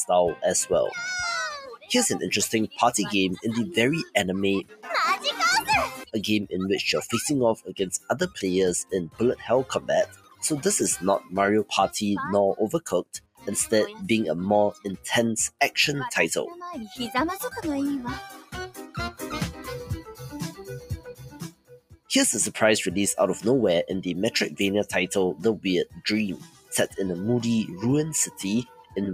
style as well. Here's an interesting party game in the very anime a game in which you're facing off against other players in bullet hell combat, so this is not Mario Party nor Overcooked, instead being a more intense action title. Here's a surprise release out of nowhere in the Metroidvania title The Weird Dream, set in a moody, ruined city in